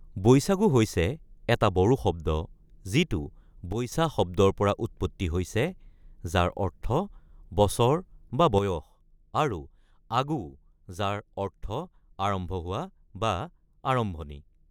বৈচাগু হৈছে এটা বড়ো শব্দ যিটো "বৈচা" শব্দৰ পৰা উৎপত্তি হৈছে যাৰ অৰ্থ বছৰ বা বয়স, আৰু "আগু" যাৰ অৰ্থ আৰম্ভ হোৱা বা আৰম্ভণি।